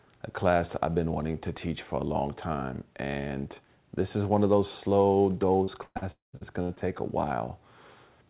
a class I've been wanting to teach for a long time. And this is one of those slow dose classes. It's going to take a while